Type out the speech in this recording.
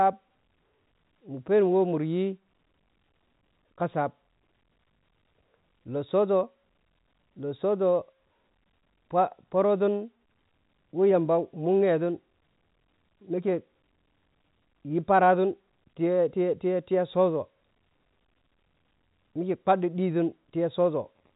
saap mu sheni wɛ muri yi ka saap lotsooȝo totsooȝo pa phonoȝun we yamba munghȝun mike yi pharaȝun tiyatiyatiya tsooȝo mike phaɗhiɗiȝun tiya tsooȝ